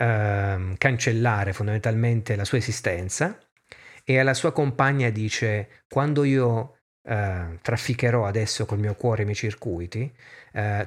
ehm, cancellare fondamentalmente la sua esistenza e alla sua compagna dice quando io eh, trafficherò adesso col mio cuore i miei circuiti, eh,